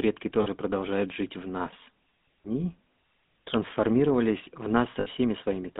предки тоже продолжают жить в нас. Они трансформировались в нас со всеми своими